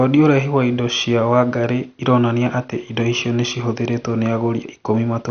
Rekodi urehi wa indo cia Wangarĩ ĩronania atĩ indo icio nĩ cihũthĩrĩtwo nĩ agũrĩ ikũmi matũra